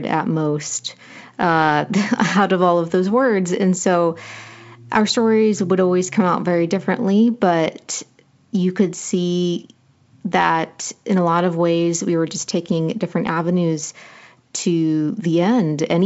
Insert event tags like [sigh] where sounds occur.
at most uh, [laughs] out of all of those words. And so our stories would always come out very differently, but you could see that in a lot of ways we were just taking different avenues to the end, and